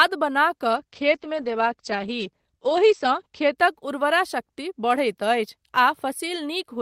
बना कऽ खेतमे देबाक चाही ओहिसँ खेतक उर्वरा शक्ति बढ़ैत अछि आ फसिल नीक